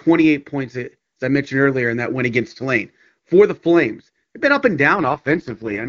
28 points as I mentioned earlier in that win against Tulane. For the Flames, they've been up and down offensively. I